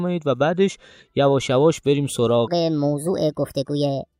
و بعدش یواش یواش بریم سراغ موضوع گفتگوی